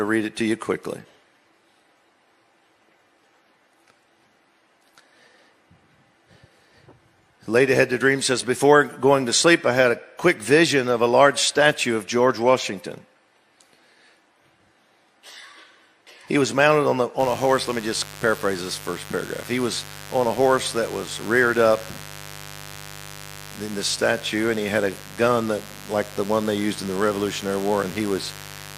to read it to you quickly. Lady had the dream says, Before going to sleep, I had a quick vision of a large statue of George Washington. He was mounted on, the, on a horse. Let me just paraphrase this first paragraph. He was on a horse that was reared up in the statue, and he had a gun that, like the one they used in the Revolutionary War, and he was